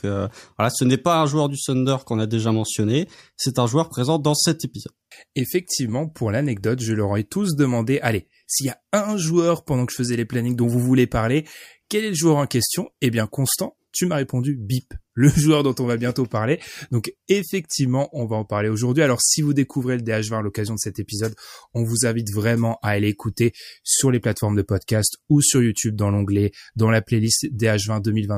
euh, voilà, ce n'est pas un joueur du Thunder qu'on a déjà mentionné, c'est un joueur présent dans cet épisode. Effectivement, pour l'anecdote, je leur ai tous demandé, allez, s'il y a un joueur pendant que je faisais les plannings dont vous voulez parler, quel est le joueur en question Eh bien Constant, tu m'as répondu Bip le joueur dont on va bientôt parler. Donc effectivement, on va en parler aujourd'hui. Alors si vous découvrez le DH20 à l'occasion de cet épisode, on vous invite vraiment à aller écouter sur les plateformes de podcast ou sur YouTube dans l'onglet, dans la playlist DH20 2023,